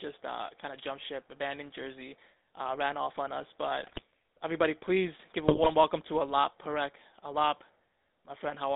just uh, kind of jumped ship, abandoned Jersey, uh, ran off on us. But everybody, please give a warm welcome to Alap Parekh. Alap, my friend, how